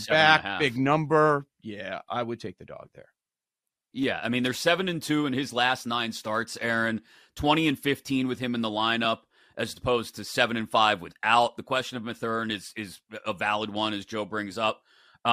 back, big number, yeah, I would take the dog there. Yeah, I mean they're seven and two in his last nine starts. Aaron twenty and fifteen with him in the lineup, as opposed to seven and five without. The question of Mathurin is is a valid one, as Joe brings up. Uh,